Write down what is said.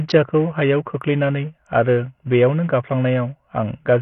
पिज्जाखौ हायाव खोख्लैनानै आरो बेयावनो गाफ्लांनायाव आं